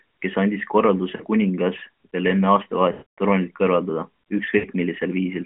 kes andis korralduse kuningas veel enne aastavahetust troonilt kõrvaldada, ükskõik millisel viisil.